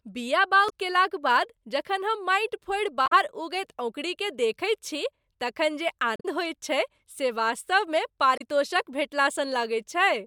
बीया बाउग केलाक बाद जखन हम माटि फोड़ि बाहर उगैत अँकुड़ीकेँ देखैत छी तखन जे होइत छैक से वास्तवमे पारितोषक भेटला सन लगैत छैक।